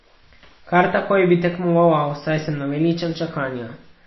Kar takoj bi tekmoval, saj sem naveličan čakanja.